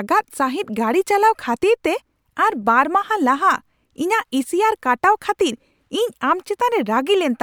ᱨᱟᱜᱟᱫ ᱥᱟᱹᱦᱤᱡ ᱜᱟᱹᱰᱤ ᱪᱟᱞᱟᱣ ᱠᱷᱟᱹᱛᱤᱨᱛᱮ ᱟᱨ ᱵᱟᱨ ᱢᱟᱦᱟ ᱞᱟᱦᱟ ᱤᱧᱟᱹᱜ ᱤ ᱥᱤ ᱟᱨ ᱠᱟᱴᱟᱣ ᱠᱷᱟᱹᱛᱤᱨ ᱤᱧ ᱟᱢ ᱪᱮᱛᱟᱱ ᱨᱮ ᱨᱟᱹᱜᱤᱞᱮᱱ